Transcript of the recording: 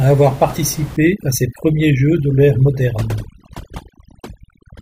à avoir participé à ces premiers Jeux de l'ère moderne.